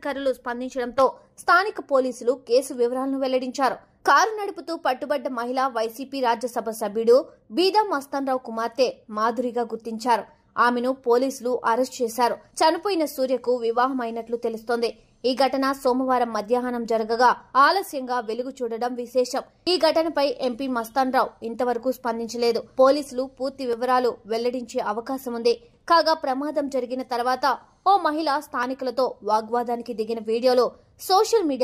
స్పందించడంతో స్థానిక పోలీసులు కేసు వివరాలను వెల్లడించారు కారు నడుపుతూ పట్టుబడ్డ మహిళ వైసీపీ రాజ్యసభ సభ్యుడు బీదా మస్తాన్రావు కుమార్తె మాధురిగా గుర్తించారు ఆమెను పోలీసులు అరెస్ట్ చేశారు చనిపోయిన సూర్యకు వివాహమైనట్లు తెలుస్తోంది ఈ ఘటన సోమవారం మధ్యాహ్నం జరగగా ఆలస్యంగా వెలుగు చూడడం విశేషం ఈ ఘటనపై ఎంపీ మస్తాన్ రావు ఇంతవరకు స్పందించలేదు పోలీసులు పూర్తి వివరాలు వెల్లడించే అవకాశం ఉంది కాగా ప్రమాదం జరిగిన తర్వాత ఓ మహిళ స్థానికులతో వాగ్వాదానికి దిగిన వీడియోలు సోషల్